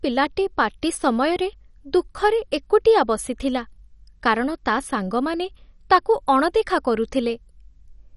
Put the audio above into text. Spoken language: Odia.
ପିଲାଟି ପାର୍ଟି ସମୟରେ ଦୁଃଖରେ ଏକୁଟିଆ ବସିଥିଲା କାରଣ ତା' ସାଙ୍ଗମାନେ ତାକୁ ଅଣଦେଖା କରୁଥିଲେ।